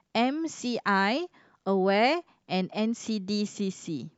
M C I AWARE and N C D C C